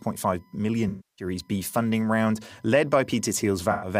million Series B funding round led by Peter Thiel's Valar